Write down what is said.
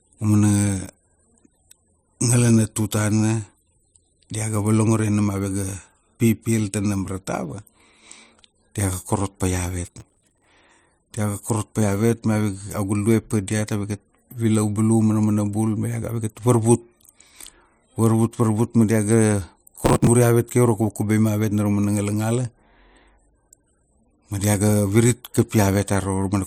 aumana, ngala na tutana diaga volongore namavega pipil tanam ra tava, Diaga korot pa iavet. Diaga korot paiavet maave, iau ga lue pa diat, ave ga vilau bulu ma na manabuma avega varvut, varvut, varvut ma diaga, korot mur avet uro mana kumkubai mavet na ra mana ngalangala, ma diaga virit kapi avet aro ra mana